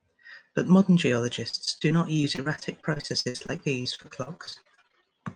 But modern geologists do not use erratic processes like these for clocks.